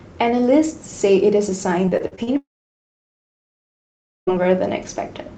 analysts say it is a sign that the pain longer than expected